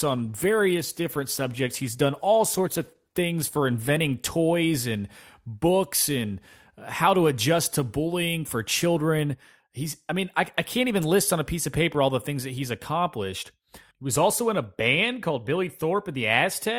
on various different subjects. He's done all sorts of things for inventing toys and books and how to adjust to bullying for children. He's, I mean, I, I can't even list on a piece of paper all the things that he's accomplished. He was also in a band called Billy Thorpe and the Aztecs,